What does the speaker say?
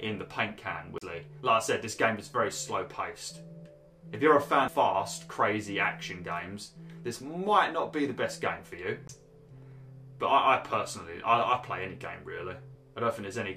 in the paint can, obviously, like I said, this game is very slow paced. If you're a fan fast, crazy action games, this might not be the best game for you. but I, I personally, I, I play any game really. I don't think there's any